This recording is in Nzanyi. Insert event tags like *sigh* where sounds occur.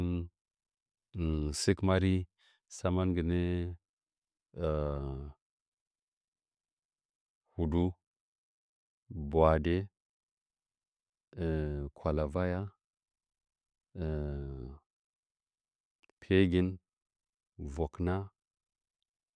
*hesitation* sɨki mari, tsaman gɨ nɚ *hesitation* hudu ɓwadɚ *hesitation* kwa lavaya *hesitation* pegin wukna